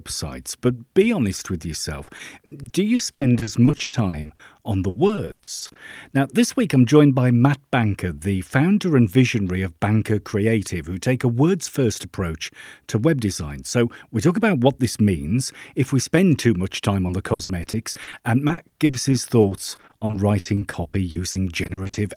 websites, but be honest with yourself. Do you spend as much time on the words. Now, this week I'm joined by Matt Banker, the founder and visionary of Banker Creative, who take a words first approach to web design. So, we talk about what this means, if we spend too much time on the cosmetics, and Matt gives his thoughts on writing copy using generative